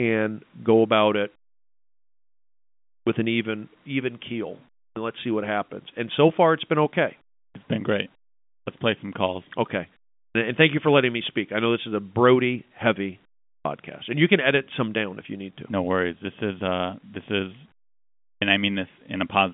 and go about it with an even even keel and let's see what happens. And so far, it's been okay. It's been great. Let's play some calls. Okay. And, and thank you for letting me speak. I know this is a Brody heavy podcast, and you can edit some down if you need to. No worries. This is uh, this is, and I mean this in a positive